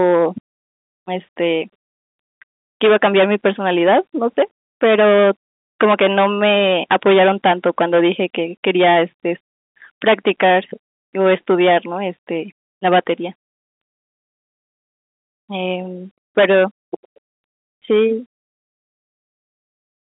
o, este, que iba a cambiar mi personalidad, no sé, pero como que no me apoyaron tanto cuando dije que quería, este, es- practicar o estudiar, ¿no? Este, la batería. Em, pero sí.